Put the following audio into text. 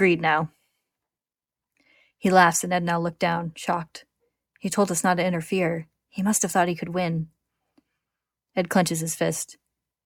Greed now. He laughs, and Ed and Al looked down, shocked. He told us not to interfere. He must have thought he could win. Ed clenches his fist.